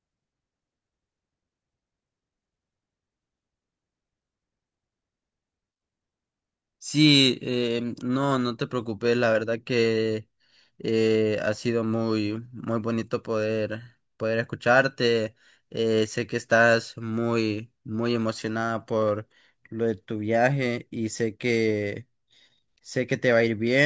Sí, eh, no, no te preocupes, la verdad que eh, ha sido muy, muy bonito poder, poder escucharte. Eh, sé que estás muy, muy emocionada por lo de tu viaje y sé que, sé que te va a ir bien.